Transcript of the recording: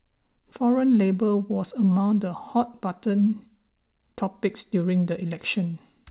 foreign labour was among the hot button topics during the elections